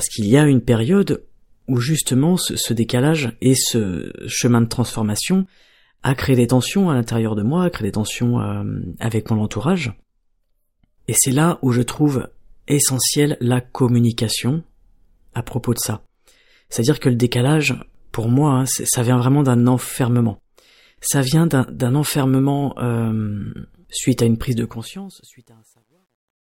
qu'il y a une période où justement ce, décalage et ce chemin de transformation a créé des tensions à l'intérieur de moi, a créé des tensions euh, avec mon entourage. Et c'est là où je trouve essentielle la communication à propos de ça. C'est-à-dire que le décalage, pour moi, hein, ça vient vraiment d'un enfermement. Ça vient d'un enfermement euh, suite à une prise de conscience, suite à un savoir en fait,